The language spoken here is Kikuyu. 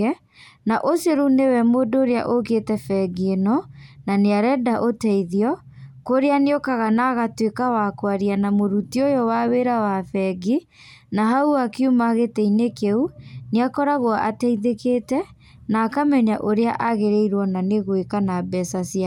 Na ũcio rĩu nĩwe mũndũ ũrĩa ũkĩte bengi ĩno, na nĩ arenda ũteithio, kũrĩa nĩ okaga na agatuĩka wa kwaria na mũruti ũyũ wa wĩra wa bengi, na hau akiuma gĩtĩ-inĩ kĩu, nĩ akoragwo ateithĩkĩte, na akamenya ũrĩa agĩrĩirwo ona nĩ gwĩka na mbeca